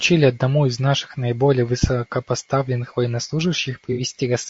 поручили одному из наших наиболее высокопоставленных военнослужащих провести